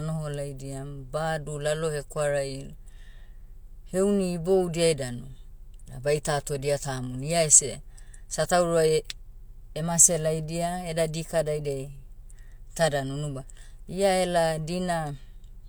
tanoho laidiam badu lalo hekwarai, heuni iboudiai danu, da baita atodia tamona ia ese, satauroai, emase laidia, eda dika daidiai, ta danu unuba. Ia ela dina,